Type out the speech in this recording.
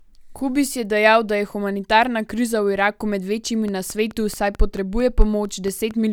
Kubis je dejal, da je humanitarna kriza v Iraku med večjimi na svetu, saj potrebuje pomoč deset